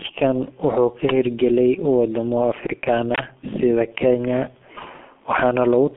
wuxuu ka heer galay wadamo african ah sida Kenya, waxaana loogu